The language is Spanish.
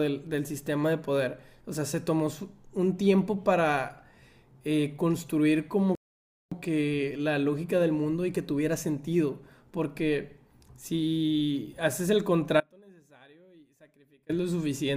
del, del sistema de poder. O sea, se tomó su- un tiempo para eh, construir como que la lógica del mundo y que tuviera sentido. Porque si haces el contrato lo suficiente,